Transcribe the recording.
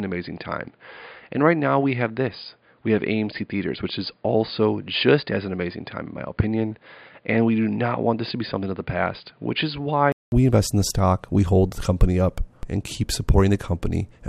amazing time. And right now we have this we have AMC Theaters, which is also just as an amazing time, in my opinion. And we do not want this to be something of the past, which is why we invest in the stock, we hold the company up, and keep supporting the company